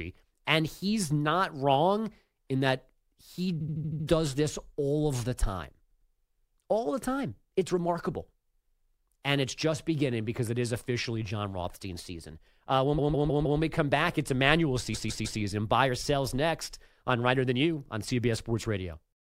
And he's not wrong in that he does this all of the time. All the time. It's remarkable. And it's just beginning because it is officially Jon Rothstein season. Uh, when we come back, it's Emmanuel season. Buy or sells next on Writer Than You on CBS Sports Radio